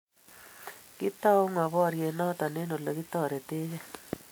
Kitau ngo boryet noto eng olegitoretegei?